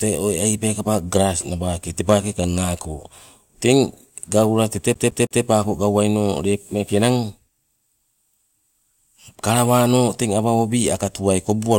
tee oi aie peekala galas nabake tebake kang ako. Teng gaula tete paako gauwaino lepo meeke enang kalawano teng awa owi aka tuwai